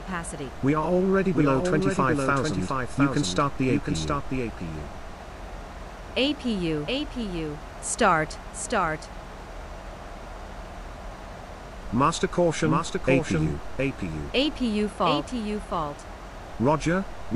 capacity. We are already below 25,000, you can start the APU. APU. Start. Master caution, APU. APU fault.